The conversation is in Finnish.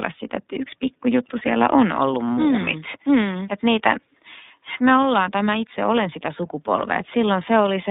sitä, että yksi pikkujuttu siellä on ollut hmm. muumit. Mm. Mm. Että niitä, me ollaan, tai mä itse olen sitä sukupolvea, että silloin se oli se